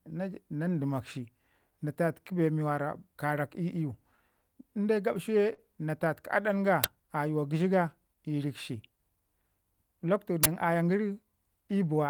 nan ɗimakshi na ta təki bee mi wara karak ii iyu inde gabshi ye na tatəki adanga ayuwa gəshi ga ii rikshi. Nan cu nin ayan gəri ii buwa